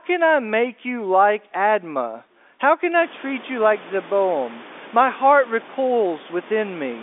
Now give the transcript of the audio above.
can I make you like Admah? How can I treat you like Zeboiim? My heart recoils within me.